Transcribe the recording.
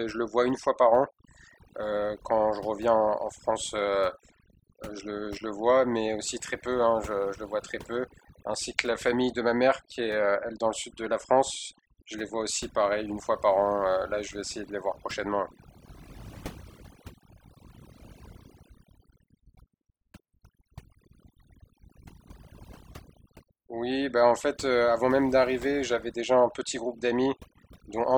le vois une fois par an. Euh, quand je reviens en, en France, euh, Euh, je le, je le vois, mais aussi très peu, hein, je, je le vois très peu. Ainsi que la famille de ma mère, qui est, euh, elle, dans le sud de la France. Je les vois aussi, pareil, une fois par an. Euh, là, je vais essayer de les voir prochainement. Oui, bah, en fait, euh, avant même d'arriver, j'avais déjà un petit groupe d'amis, dont un